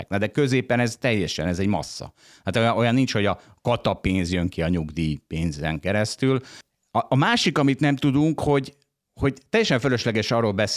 Na de középen ez teljesen, ez egy massza. Hát olyan, olyan nincs, hogy a kata pénz jön ki a nyugdíj pénzen keresztül. A, a másik, amit nem tudunk, hogy, hogy teljesen fölösleges arról beszélni